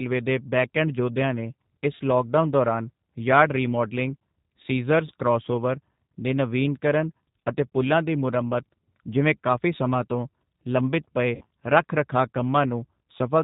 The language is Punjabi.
ਰੇਲਵੇ ਦੇ ਬੈਕਐਂਡ ਜੋਧਿਆਂ ਨੇ ਇਸ ਲੌਕਡਾਊਨ ਦੌਰਾਨ ਯਾਰਡ ਰਿਮਾਡਲਿੰਗ, ਸੀਜਰਸ ਕਰੌਸਓਵਰ ਦੇ ਨਵੀਕਰਨ ਅਤੇ ਪੁਲ਼ਾਂ ਦੀ ਮਰੰਮਤ ਜਿਵੇਂ ਕਾਫ਼ੀ ਸਮਾਂ ਤੋਂ ਲੰਬਿਤ ਪਏ ਰਖ ਰਖਾਅ ਕੰਮਾਂ ਨੂੰ